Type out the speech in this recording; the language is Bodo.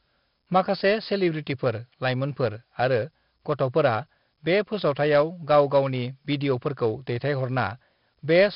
"माखासे सेलिब्रिटिफोर, लाइमोनफोर आरो गथ'फोरा बे फोसावथायाव गाव-गावनि बिदिअफोरखौ दैथायहरना बे